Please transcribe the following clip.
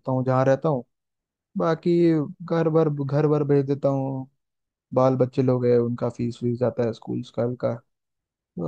हूँ जहाँ रहता हूँ बाकी घर भर घर भर भेज देता हूँ बाल बच्चे लोग हैं उनका फीस फीस जाता है स्कूल स्कूल का तो